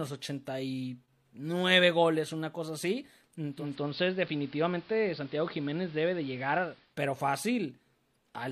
los 89 goles, una cosa así. Entonces, definitivamente Santiago Jiménez debe de llegar, pero fácil, al